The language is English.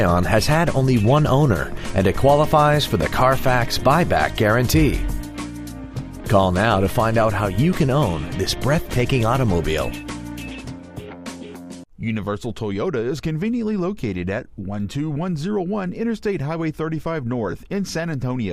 has had only one owner and it qualifies for the Carfax buyback guarantee. Call now to find out how you can own this breathtaking automobile. Universal Toyota is conveniently located at 12101 Interstate Highway 35 North in San Antonio.